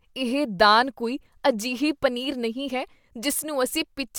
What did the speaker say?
ਇਹ ਦਾਨ ਕੋਈ ਅਜਿਹੀ ਪਨੀਰ ਨਹੀਂ ਹੈ ਜਿਸ ਨੂੰ ਅਸੀਂ ਪਿੱਛੇ